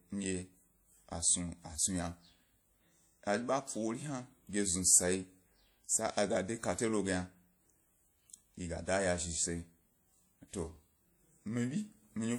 ndye a snug a snu yna. A zhi ḃa pawo ri hnja geznu sayi sandye a ga de kate lo ge yna, yi ga da ya zhi se, to mi bi, mi